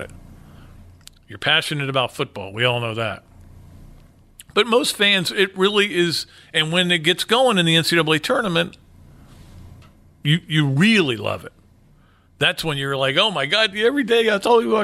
it. You're passionate about football. We all know that. But most fans, it really is. And when it gets going in the NCAA tournament, you you really love it. That's when you're like, oh my god, every day that's all you want